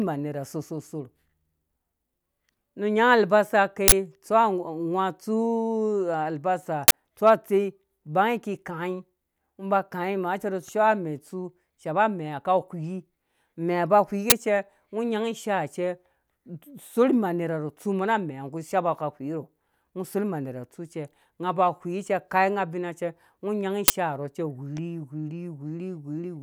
imaner ha sorh sorh sorh nu nya nga alabasa kei tsu awãtsu alamasa tsu atsei bai ki kaĩ ngɔ ba kaĩ maa cɛ nu shoi amɛ tsu shapa amɛha ka whii amɛ ba whii cɛ ngɔ nyai ishaahace sorh imanerɔ tsu mɔ ngɔ soorh imanera rɔ tsu cɛ nga ba whii cɛ kai. nga abina cɛ ngɔ nyai ishaa er, whirhi wirhi wirhi